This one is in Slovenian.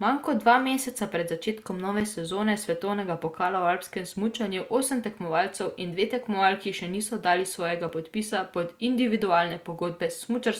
Manj kot dva meseca pred začetkom nove sezone svetovnega pokala v alpskem smučanju osem tekmovalcev in dve tekmovalki še niso dali svojega podpisa pod individualne pogodbe s Smučarsko